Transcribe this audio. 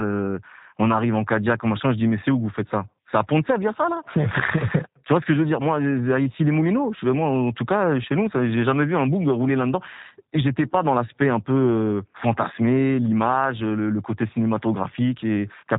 euh, on arrive en Cadillac, en machin. Je dis mais c'est où que vous faites ça ça à y via ça, là. tu vois ce que je veux dire Moi, ici, les Moulineaux, je, moi, en tout cas, chez nous, j'ai jamais vu un boug rouler là-dedans. J'étais pas dans l'aspect un peu euh, fantasmé, l'image, le, côté cinématographique et